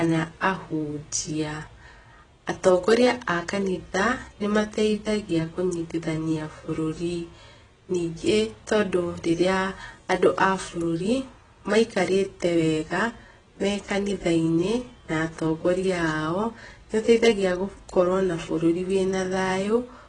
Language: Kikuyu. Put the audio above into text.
kana ahunjia. Atongoria a kanitha nĩmateithagia kũnyitithania bũrũri, ningĩ tondũ rĩrĩa andũ abũrũri maikarĩte wega me kanitha-inĩ na atongoria ao, nĩũteithagia gũkorwo na bũrũri wĩna thayũ,